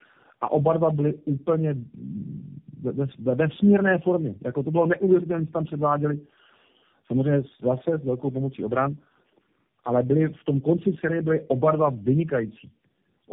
a oba dva byli úplně ve, ve, ve vesmírné formě. Jako to bylo neuvěřitelné, co tam předváděli. Samozřejmě zase s velkou pomocí obran, ale byli v tom konci série byli oba dva vynikající.